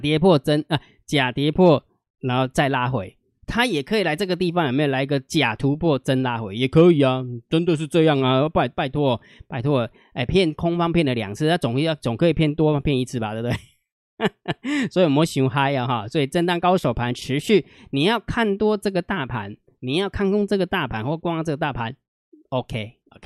跌破，真啊，假跌破，然后再拉回。它也可以来这个地方，有没有来一个假突破，真拉回也可以啊？真的是这样啊！拜拜托，拜托，哎，骗空方骗了两次，它总要总可以骗多方骗一次吧，对不对？所以模型嗨啊哈，所以震荡高手盘持续，你要看多这个大盘，你要看空这个大盘或观望这个大盘，OK